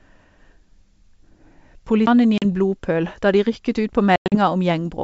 Politiet mannen i en blodpøl da de rykket ut på meldinga om gjeng-bråk.